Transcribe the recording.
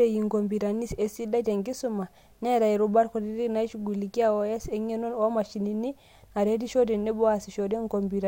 inkopitani esidai tenkisuma, neeta irubat kutitik naishugulikia O.S, eng'eno oomashinini naretisho, teneboo aasishore inkopitani